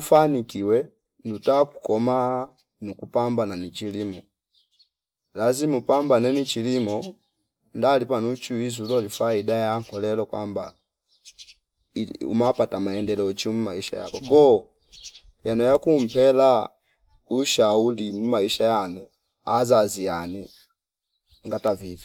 fanikiwe nuta kukoma nuku pamba nani chilimo lazima upamba neni chilimo nda lipa nu chiwizu lo lifaida ya nkolelo kwamba ii- iuma pata maendelo chu maishi yako ko, yano ya kumpela ushauri mmaisha yane azazi yane ngata vivyo